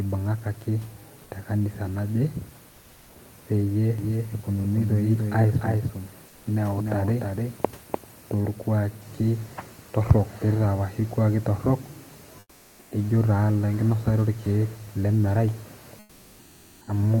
ibung'akaki te kanisa naje peyie eponunui toi aisum neutari torkuaki torrok nitapaashi irkuaki torrok lijio taa lenkinosata orkiek ile merai amu